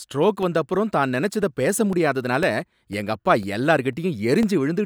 stroke வந்தப்பறம் தான் நனைச்சதை பேச முடியாததனால எங்க அப்பா எல்லார்கிட்டயும் எரிஞ்சு விழுந்துட்டு